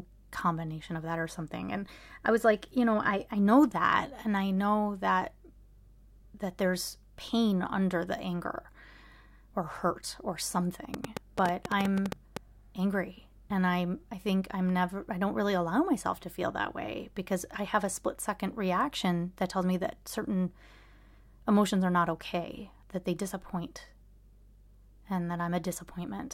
combination of that or something. And I was like, you know, I, I know that. And I know that, that there's pain under the anger or hurt or something. But I'm angry and I'm I think I'm never I don't really allow myself to feel that way because I have a split second reaction that tells me that certain emotions are not okay, that they disappoint and that I'm a disappointment